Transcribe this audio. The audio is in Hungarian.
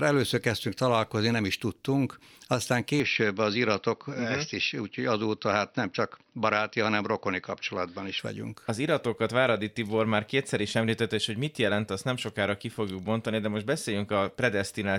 először kezdtünk találkozni, nem is tudtunk, aztán később az iratok uh-huh. ezt is, úgyhogy azóta hát nem csak baráti, hanem rokoni kapcsolatban is vagyunk. Az iratokat Váradi Tibor már kétszer is említett, és hogy mit jelent, azt nem sokára ki fogjuk bontani, de most beszéljünk a predestinált